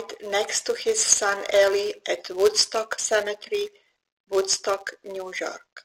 next to his son Eli at Woodstock Cemetery, Woodstock, New York.